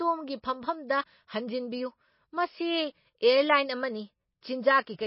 ꯑꯗꯣꯝꯒꯤ ꯐꯝꯐꯝꯗ ꯍꯟꯖꯤꯟꯕꯤꯌꯨ꯫ ꯃꯁꯤ ꯑꯦꯔꯂꯥꯏꯟ ꯑꯃꯅꯤ, ꯆꯤꯟꯖꯥꯛꯀꯤ